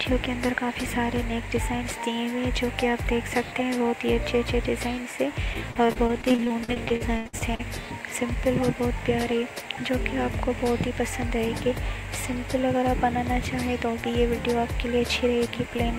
video के अंदर काफ़ी सारे नेक डिज़ाइंस दिए हुए हैं जो कि आप देख सकते हैं बहुत ही अच्छे अच्छे डिज़ाइन से और बहुत ही यूनिक डिज़ाइंस हैं सिंपल और बहुत प्यारे जो कि आपको बहुत ही पसंद आएगी सिंपल अगर आप बनाना चाहें तो भी ये वीडियो आपके लिए अच्छी रहेगी प्लेन